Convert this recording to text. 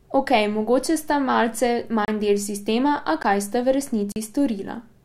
Okej, mogoče sta malce manj del sistema, a kaj sta v resnici storila?